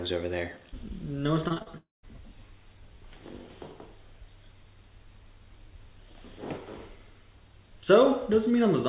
over there. No, it's not. So doesn't mean I'm a